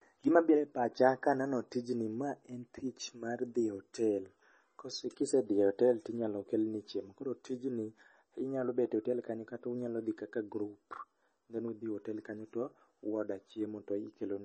Gima biro e pacha ka aneno tijni, ma en tich mar dhi e hotel. Kisedhi e hotel to inyalo kelni chiemo. Koro tijni, inyalo betie e hotel kanyo kata unyalo dhi kaka group. Unyalo dhi e hotel kanyo, to u order chiemo to ikelonu